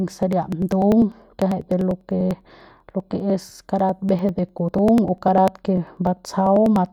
saria ndung kiajay de lo que es karat mbeje de kutung o karat que batsajau